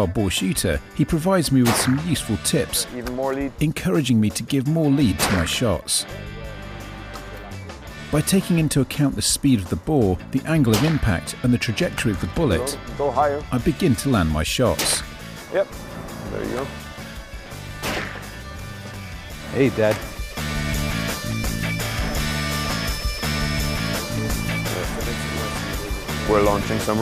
boar shooter, he provides me with some useful tips, encouraging me to give more lead to my shots. By taking into account the speed of the boar, the angle of impact, and the trajectory of the bullet, go, go I begin to land my shots. Yep, there you go. Hey, Dad. We're launching some